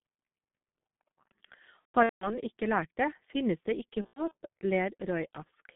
Har man ikke lært det, finnes det ikke håp, ler Roy Ask.